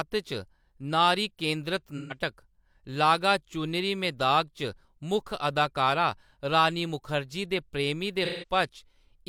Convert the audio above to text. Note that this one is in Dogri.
च नारी-केंद्रत नाटक लागा चुनरी में दाग च मुक्ख अदाकारा रानी मुखर्जी दे प्रेमी दे रूपा च